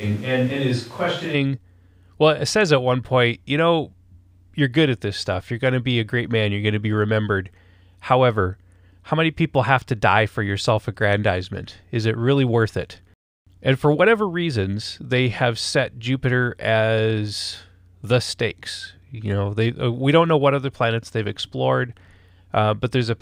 and and is questioning well it says at one point you know you're good at this stuff you're going to be a great man you're going to be remembered however how many people have to die for your self aggrandizement? Is it really worth it? And for whatever reasons, they have set Jupiter as the stakes. You know, they uh, we don't know what other planets they've explored, uh, but there's a